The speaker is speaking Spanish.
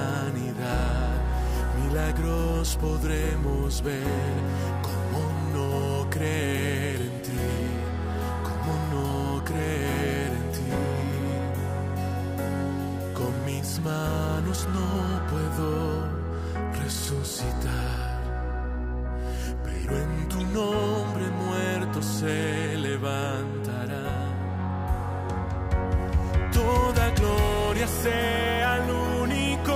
sanidad. Milagros podremos ver, como no creer. se levantará Toda gloria sea luz.